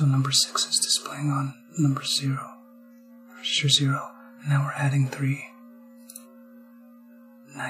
number 6 is displaying on number 0. Register 0. And now we're adding 3.